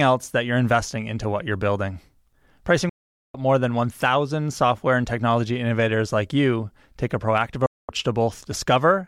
else that you're investing into what you're building. Pricing helped more than 1,000 software and technology innovators like you take a proactive approach to both discover